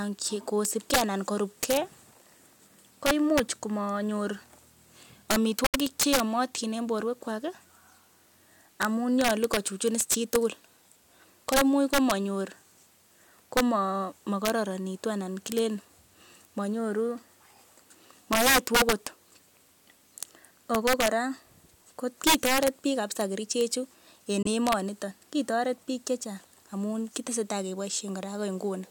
kosibgei anan korupgei koimuch komanyor amitwogik cheyomotin en borwekwak amun nyolu kochuchun is chitugul. Koimuch komanyor komakororonitu anan kilen manyoru, maetu agot. Ago kora kitoret biik kabisa kerichechu en emonito. Kitoret biik che chang amun kitesetai keboisien agoi nguni.